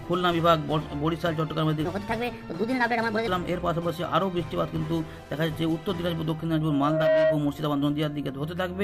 খুলনা বিভাগ বরিশাল চট্টগ্রামের দিকে হতে থাকবে তো দুদিনের আপডেট আমরা বলে দিলাম এর পাশাপাশি আরও বৃষ্টিপাত কিন্তু দেখা যাচ্ছে উত্তর দিনাজপুর দক্ষিণ দিনাজপুর মালদা বীরভূম মুর্শিদাবাদ নদীয়ার দিকে হতে থাকবে